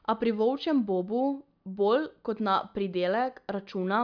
A pri volčjem bobu bolj kot na pridelek računam